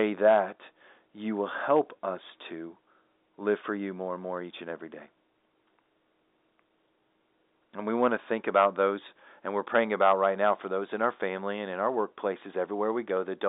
that you will help us to live for you more and more each and every day. And we want to think about those and we're praying about right now for those in our family and in our workplaces, everywhere we go, that